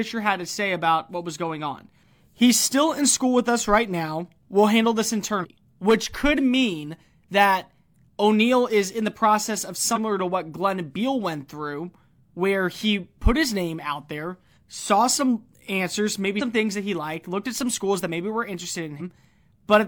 Fisher had to say about what was going on. He's still in school with us right now. We'll handle this internally, which could mean that O'Neal is in the process of something similar to what Glenn Beal went through, where he put his name out there saw some answers, maybe some things that he liked, looked at some schools that maybe were interested in him, but at